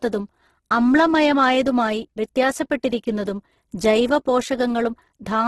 അമ്ലമയമായതുമായി വ്യത്യാസപ്പെട്ടിരിക്കുന്നതും ജൈവ പോഷകങ്ങളും ധാതു